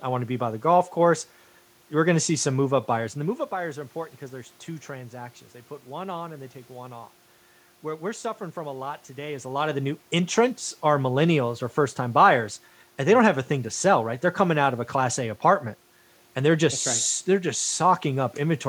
I want to be by the golf course. We're going to see some move up buyers. And the move up buyers are important because there's two transactions. They put one on and they take one off. Where we're suffering from a lot today is a lot of the new entrants are millennials or first time buyers, and they don't have a thing to sell, right? They're coming out of a class A apartment and they're just right. they're just socking up inventory.